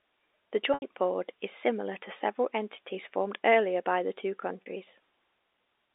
The joint board is similar to several entities formed earlier by the two countries.